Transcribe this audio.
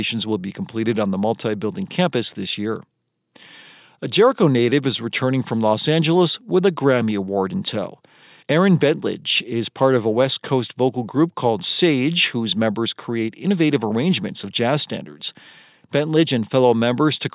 will be completed on the multi building campus this year. A Jericho native is returning from Los Angeles with a Grammy Award in tow. Erin Bentlage is part of a West Coast vocal group called Sage, whose members create innovative arrangements of jazz standards. Bentledge and fellow members took